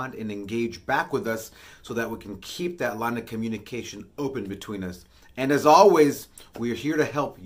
and engage back with us so that we can keep that line of communication open between us. And as always, we are here to help